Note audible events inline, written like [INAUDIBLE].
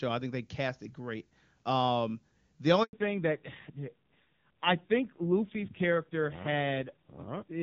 show. I think they cast it great. Um, the only thing that [SIGHS] I think Luffy's character uh-huh. had, uh-huh. yeah,